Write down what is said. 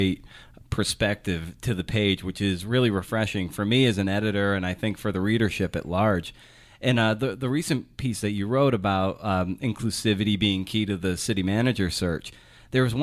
perspective to the page, which is really refreshing for me as an editor, and I think for the readership at large. And uh, the the recent piece that you wrote about um, inclusivity being key to the city manager search, there was